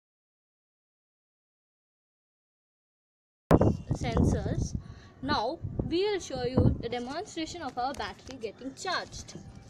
sensors, now we will show you the demonstration of our battery getting charged.